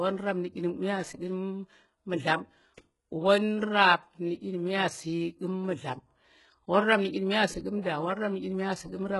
won rap nu dyin myaasi kum mudlam, won rap nu dyin myaasi kum myaasi, won rap nu dyin myaasi kum da. won rap nu dyin